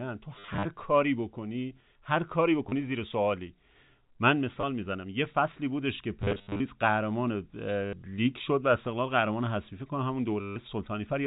تو هر کاری بکنی هر کاری بکنی زیر سوالی من مثال میزنم یه فصلی بودش که پرسپولیس قهرمان لیگ شد و استقلال قهرمان حذفی فکر کنم همون دوره سلطانیفر یا